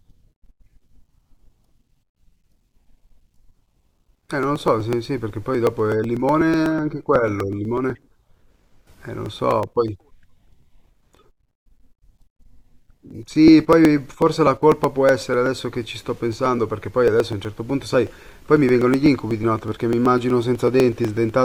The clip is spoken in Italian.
Eh, non lo so, sì, sì, perché poi dopo eh, il limone, anche quello, il limone, eh, non so, poi... Sì, poi forse la colpa può essere adesso che ci sto pensando, perché poi adesso a un certo punto, sai, poi mi vengono gli incubi di notte, perché mi immagino senza denti, sdentato,